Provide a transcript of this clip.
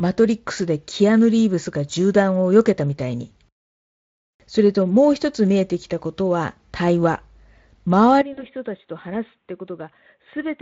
マトリックスでキアヌ・リーブスが銃弾を避けたみたいに。それともう一つ見えてきたことは対話。周り人たちと話すってことが全